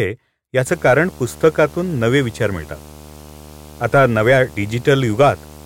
याचं कारण पुस्तकातून नवे विचार मिळतात आता नव्या डिजिटल युगात